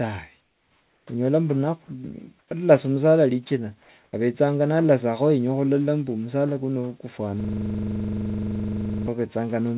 tawe. Onyola mbu nolasya musala richina obechanga nalasiakho yenya khubuna omusala kuno kufwana obechanga